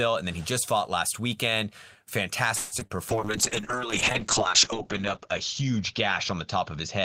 still. And then he just fought last weekend. Fantastic performance. An early head clash opened up a huge gash on the top of his